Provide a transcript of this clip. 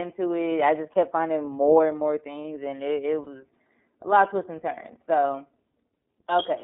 into it, I just kept finding more and more things, and it, it was a lot of twists and turns. So, okay,